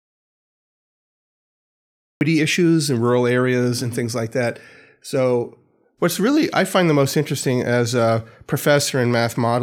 equity issues in rural areas and things like that. So what's really I find the most interesting as a professor in math modeling